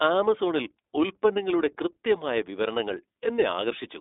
ആമസോണിൽ ഉൽപ്പന്നങ്ങളുടെ കൃത്യമായ വിവരണങ്ങൾ എന്നെ ആകർഷിച്ചു.